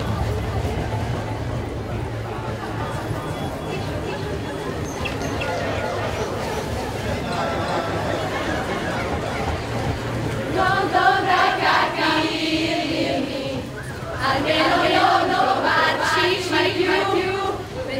almeno non provarci mai più,